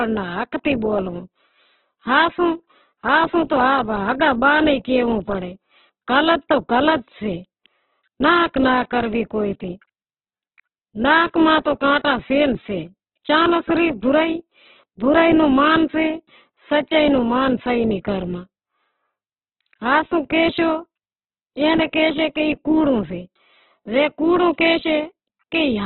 پنڑ ناں حق تی بولو، ہاس تو ہاس سے ہگا با نوں کہنڑوں پڑے غلط تو غلط سے ناحق میں تو کانٹا سے ئی سے چانس ری برائی نو مان سے سچائی رو مان سے ئی ناں ہاسو کہیشو اینے کہیشے کہ کوڑو سے زے کوڑو کہیشے تو کہیشے ای